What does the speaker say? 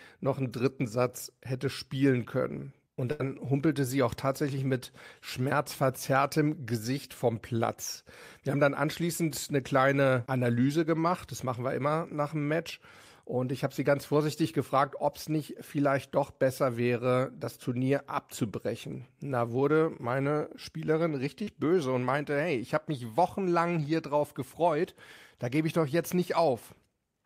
noch einen dritten Satz hätte spielen können. Und dann humpelte sie auch tatsächlich mit schmerzverzerrtem Gesicht vom Platz. Wir haben dann anschließend eine kleine Analyse gemacht. Das machen wir immer nach dem Match. Und ich habe sie ganz vorsichtig gefragt, ob es nicht vielleicht doch besser wäre, das Turnier abzubrechen. Da wurde meine Spielerin richtig böse und meinte, hey, ich habe mich wochenlang hier drauf gefreut, da gebe ich doch jetzt nicht auf.